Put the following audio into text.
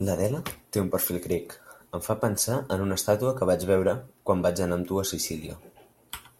L'Adela té un perfil grec, em fa pensar en una estàtua que vaig veure quan vaig anar amb tu a Sicília.